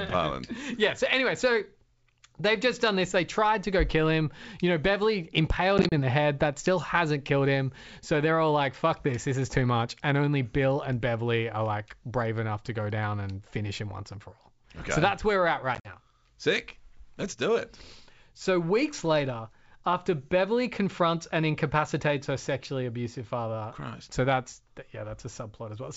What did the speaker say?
parlance. Yeah, so anyway, so They've just done this. They tried to go kill him. You know, Beverly impaled him in the head. That still hasn't killed him. So they're all like, fuck this. This is too much. And only Bill and Beverly are like brave enough to go down and finish him once and for all. Okay. So that's where we're at right now. Sick. Let's do it. So weeks later, after Beverly confronts and incapacitates her sexually abusive father. Christ. So that's yeah, that's a subplot as well.